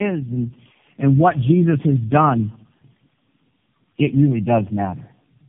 is and, and what Jesus has done, it really does matter.